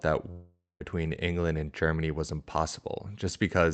that between England and Germany was impossible, just because